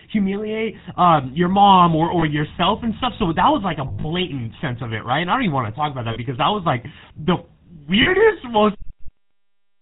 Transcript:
humiliate um, your mom or, or yourself and stuff. So that was like a blatant sense of it, right? And I don't even want to talk about that because that was like the weirdest, most